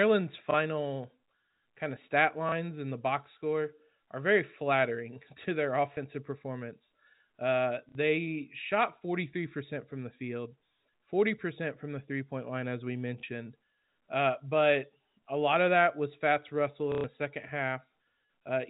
Maryland's final kind of stat lines and the box score are very flattering to their offensive performance. Uh, they shot 43% from the field, 40% from the three point line, as we mentioned. Uh, but a lot of that was Fatts Russell the second half. Uh,